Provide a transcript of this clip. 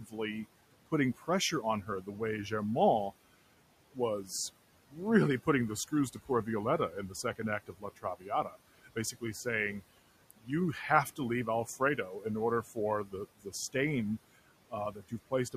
actively putting pressure on her the way Germont was really putting the screws to poor Violetta in the second act of La Traviata, basically saying, you have to leave Alfredo in order for the, the stain uh, that you've placed